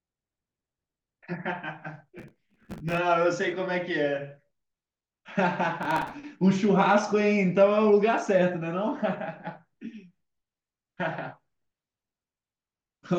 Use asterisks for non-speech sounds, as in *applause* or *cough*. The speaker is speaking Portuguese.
Não, eu sei como é que é. *laughs* O churrasco, hein? Então é o lugar certo, né não? *laughs* *laughs*